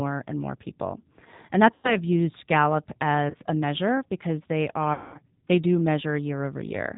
more and more people. And that's I've used Gallup as a measure because they are they do measure year over year.